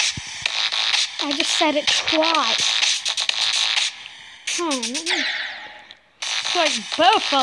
I just said it twice. Hmm. Huh. It's like both of